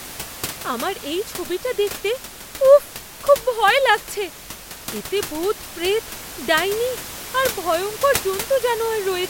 আমার এই ছবিটা দেখতে উফ্ফ খুব ভয় লাগছে। এতে ভূতপ্রেত, ডাইনি আর ভয়ংকর জন্তু জানোয়ার রয়েছে।